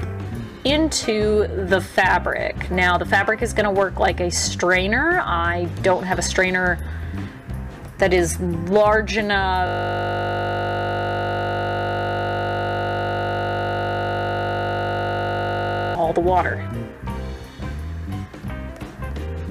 into the fabric. Now the fabric is gonna work like a strainer. I don't have a strainer that is large enough all the water.